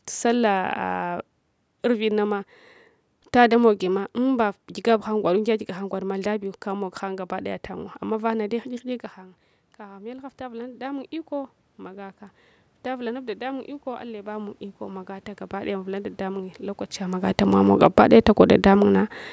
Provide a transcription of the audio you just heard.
sallah ur'vidnamah vila damogima umba gigabughan gwadogyakyeganang gwadma mathabi ksmoghang gabaki daya tanguws amms vanade guuils ghullrs hanye kagha melhavita vulansvula de damung iko magaka vita vulanasu dadamung ikowa allah yabamu lkon magata gasadaya mavulama dadamung lokachiya mogaka mamowa gabadaya takod dadamung na